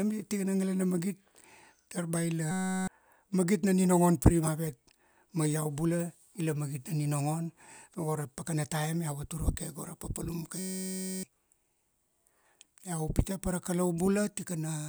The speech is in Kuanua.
Nam ia tikana ngala na magit, dar ba ila, magit na ninongon pirai mavet, ma iau bula, ila magit na ningon tago ra pakana taim iau vatur vake go ra papalum kai Iau pite pa ra Kalau bula tikana,